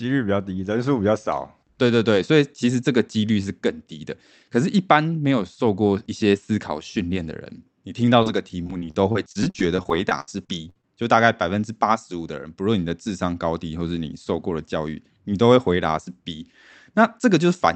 几率比较低，人数比较少。对对对，所以其实这个几率是更低的。可是，一般没有受过一些思考训练的人，你听到这个题目，你都会直觉的回答是 B，就大概百分之八十五的人，不论你的智商高低或是你受过的教育，你都会回答是 B。那这个就是反